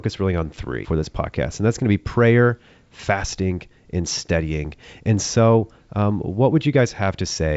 focus really on three for this podcast, and that's going to be prayer, fasting, and studying. And so, um, what would you guys have to say